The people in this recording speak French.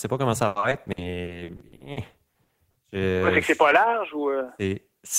sait pas comment ça va être, mais. Eh, je... C'est que c'est pas large ou. Euh? C'est